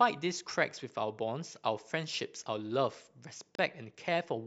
fight these cracks with our bonds our friendships our love respect and care for